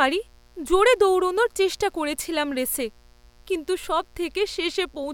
পারি জোরে দৌড়ানোর চেষ্টা করেছিলাম রেসে, কিন্তু সবথেকে শেষে